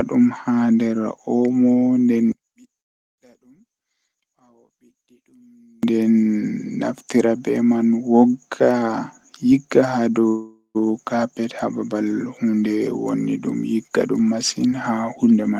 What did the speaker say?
gotel didi be tati hokkete jweego.